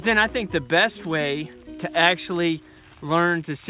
then I think the best way to actually learn to see